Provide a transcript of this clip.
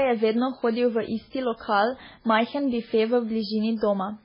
je vedno hodil v isti lokal, majhen bife v bližini doma.